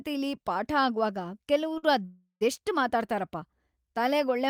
ಪಾಠ ಆಗ್ವಾಗ ಕೆಲವ್ರು ಅದೆಷ್ಟ್‌ ಮಾತಾಡ್ತಾರಪ್ಪ, ತಲೆಗೊಳ್ಳೆ